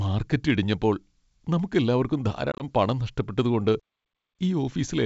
market ഇടിഞ്ഞപ്പോൾ നമുക്കെല്ലാവർക്കും ധാരാളം പണം നഷ്ടപ്പെട്ടതുകൊണ്ട് ഈ ഓഫീസിലെ